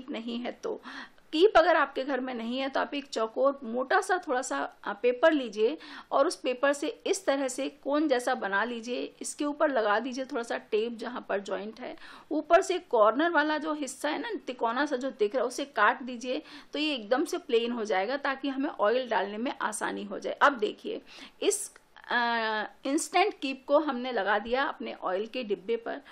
नहीं है तो कीप अगर आपके घर में नहीं है तो आप एक चौकोर मोटा सा थोड़ा सा पेपर लीजिए और उस पेपर से इस तरह से कोन जैसा बना लीजिए इसके ऊपर लगा दीजिए थोड़ा सा टेप जहाँ पर जॉइंट है ऊपर से कॉर्नर वाला जो हिस्सा है ना तिकोना सा जो दिख रहा है उसे काट दीजिए तो ये एकदम से प्लेन हो जाएगा ताकि हमें ऑयल डालने में आसानी हो जाए अब देखिए इस इंस्टेंट कीप को हमने लगा दिया अपने ऑयल के डिब्बे पर